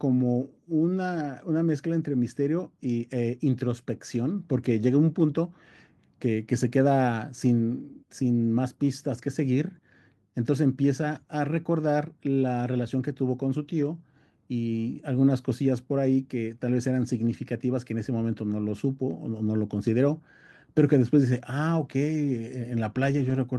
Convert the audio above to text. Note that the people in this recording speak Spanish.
como una, una mezcla entre misterio y eh, introspección, porque llega un punto que, que se queda sin, sin más pistas que seguir Entonces empieza a recordar la relación que tuvo con su tío y algunas cosillas por ahí que tal vez eran significativas que en ese momento no lo supo o no, no lo consideró, pero que después dice, ah, ok, e-, en la playa yo recuerdo